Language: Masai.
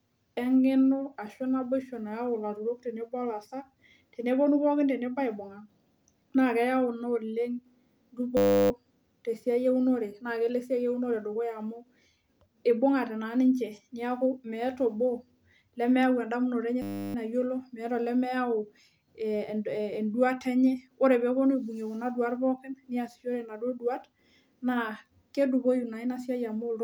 eng'eno ashu naboisho nayau ilaturok tenebo olaasak teneponu pookin tenebo aibung'a naa keyau naa oleng dupoto tesiai eunore naa kelo esiai eunore dukuya amu ibung'ate naa ninche niaku meeta obo lemeyau endamunoto enye nayiolo meeta olemeyau eh enduata enye ore peeponu aibung'ie kuna duat pookin niasishore inaduo duat naa kedupoi naa ina siai amu